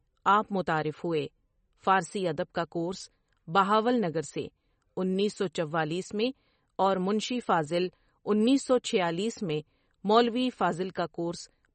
آپ متعارف ہوئے فارسی ادب کاکورس بہاو لنگر سے انیس سو چوالیس میں اور منشی فا ضل، انیس سو چھیالیس میں مولوی فا ضل کا کورس